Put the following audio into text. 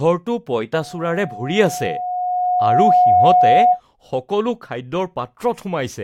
পইতাচোৰাৰে ভৰি আছে আৰু সিহঁতে সকলো খাদ্যৰ পাত্ৰত সোমাইছে।